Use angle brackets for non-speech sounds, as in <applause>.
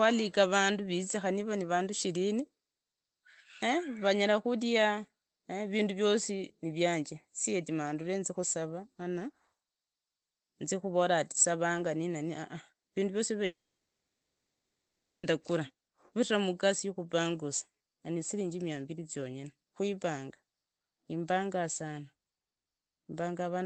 khualika vandu vize khari nive ni vandu shirini, <hesitation> vanyala khuria vindu viosi nivianje, si eti ndamaarule nzi khusara anaa nzi kuvora ati savanga nini na nini ahaha vindu viosi riandakhula mugasi ya khubangusa na nisiringi mia mbili, zienyene kwibanga, zibanga sana mbanga vana